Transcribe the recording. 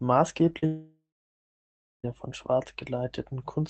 Maßgeblich der von Schwarz geleiteten